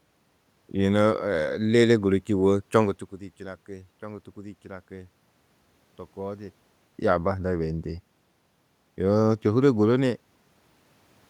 yunu lili guru čûwo čoŋgu tûkudu činaki, čoŋgu tûkudu činaki, to koo di yaaba hunda yibeyindi. Yoo čôhure guru ni